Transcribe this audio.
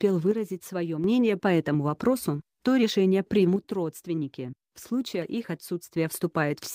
выразить свое мнение по этому вопросу, то решение примут родственники. В случае их отсутствия вступает в